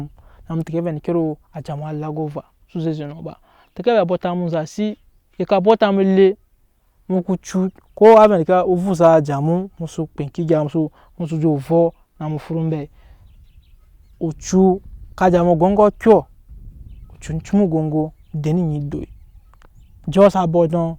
emu teke ve endeke woro a ba take vɛ abota mu enzasi sa ka bota mu ele emu kocu ko a vɛ endeke egke gya musu mu so jo vok emu fut oŋmbai ocu ka jamu agonga okyo ocu oncum ogongo den onyi doi anjɔɔ sa bɔt kpaa